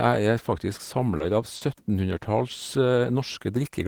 Jeg er faktisk samler av søttenhundretalls norske drikkeglass.